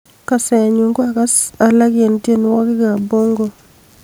kasenyun ko agas alak en tienwogik ab bongo